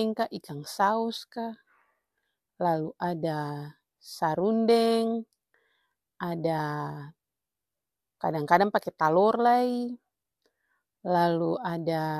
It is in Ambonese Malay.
ka, ikang saos ka, lalu ada sarondeng, ada kadang-kadang pake talor lai, lalu ada